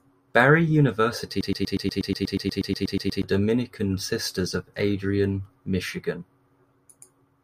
Barry University Dominican Sisters of Adrian, Michigan.